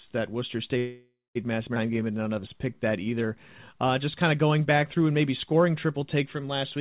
that Worcester State Mass Maritime game, and none of us picked that either. Uh, just kind of going back through and maybe scoring triple take from last